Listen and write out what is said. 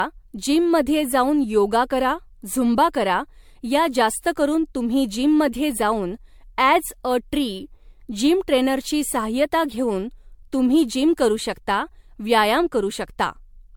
जिममध्ये जाऊन योगा करा झुंबा करा या जास्तकरून तुम्ही जिममध्ये जाऊन ॲज अ ट्रि जिमट्रेनरची साह्यता घेऊन तुम्ही जिम करू शकता व्यायाम करू शकता